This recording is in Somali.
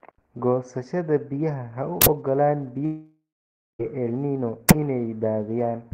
Goosashada biyaha Ha u ogolaan biyaha ee El Niño inay daadiyaan.